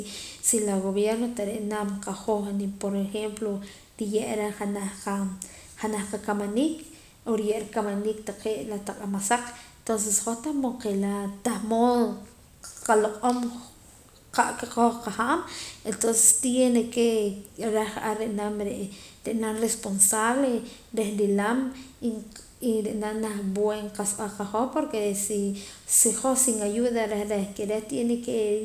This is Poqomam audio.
si la gobierno tara'nam qahoj ni por ejemplo riye'ra janaj qa janaj qakamaniik o riye'ra kamanik taqee' la taq amasaq tonces hoj tahmood nqila tahmood qaloq'om qa'ka hoj qajaamm entonces tiene ke reh ja'ar ri'nam re' ri'nam responsable reh rilam y ri'nam naj buen qa'sa b'eh qahoj porque si si hoj sin ayuda reh reh ke reh tiene kee